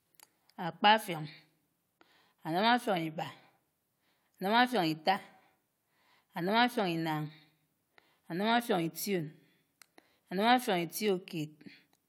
Ákp'áffióñ, ánámá áffióñ íbá, ánámá áffióñ ítá, ánámá áffióñ ínáñ, ánámá áffióñ itiòn, ánámá áffióñ ítiòkéd,